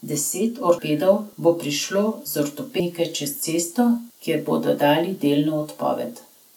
Deset ortopedov bo prišlo z ortopedske klinike čez cesto, kjer bodo dali delno odpoved.